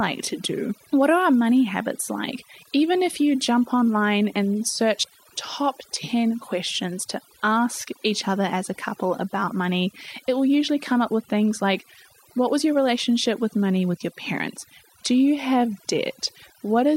like to do? What are our money habits like? Even if you jump online and search top 10 questions to ask each other as a couple about money, it will usually come up with things like what was your relationship with money with your parents? Do you have debt? What